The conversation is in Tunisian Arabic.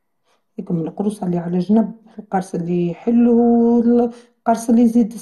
هيك من القروصة اللي على جنب القرص اللي يحلو القرص اللي يزيد